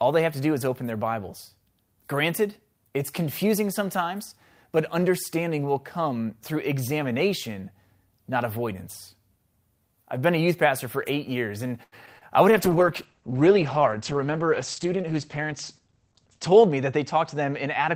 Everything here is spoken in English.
all they have to do is open their Bibles. Granted, it's confusing sometimes, but understanding will come through examination, not avoidance. I've been a youth pastor for eight years, and I would have to work really hard to remember a student whose parents told me that they talked to them an adequate